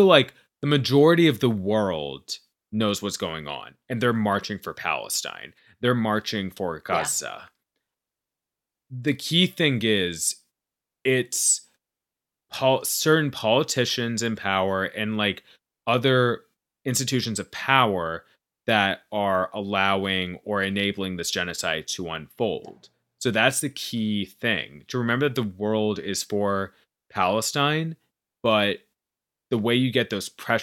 like the majority of the world knows what's going on, and they're marching for Palestine, they're marching for Gaza. Yeah. The key thing is it's pol- certain politicians in power and like other institutions of power that are allowing or enabling this genocide to unfold. So that's the key thing to remember that the world is for Palestine, but the way you get those pressure